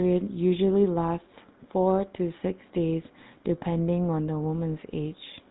period usually lasts four to six days depending on the woman's age